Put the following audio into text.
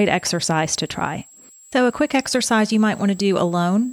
exercise to try. So a quick exercise you might want to do alone